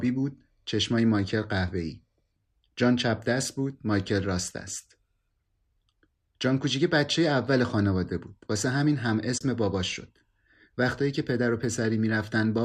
بود چشمای مایکل قهوه‌ای جان چپ دست بود مایکل راست است جان کوچیک بچه اول خانواده بود واسه همین هم اسم باباش شد وقتایی که پدر و پسری میرفتن